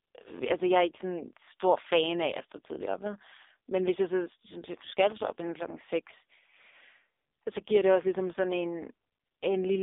altså jeg er ikke sådan en stor fan af at stå tidligt op, vel? men hvis jeg så som siger, du skal stå op inden klokken 6, så giver det også ligesom sådan en, en lille